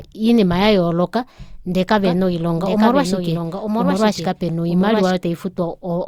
iinima yayooloka ndee kavena oilonga omolwashike omolwaasho kapena oimaliwa aayo taifutu o- o-